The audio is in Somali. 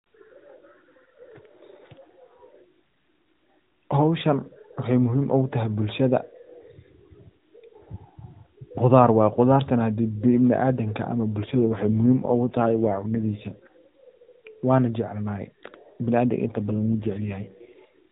Hawshan waxay muhiim ogu tahay bulshada qudar waye qudartana hade ibniadamka ama bulshada waxay muhiim ogu tahay waa cunadiisa waana jecelnahay biniadamka inta badan wuu jecelyhay.